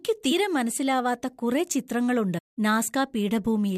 തീരെ മനസ്സിലാവാത്ത കുറെ ചിത്രങ്ങളുണ്ട് നാസ്ക പീഠഭൂമിയിൽ!